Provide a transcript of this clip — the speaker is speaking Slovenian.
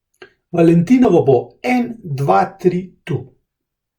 Valentinovo bo en, dva tri tu!